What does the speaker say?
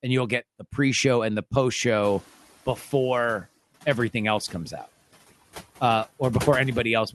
and you'll get the pre show and the post show before everything else comes out uh, or before anybody else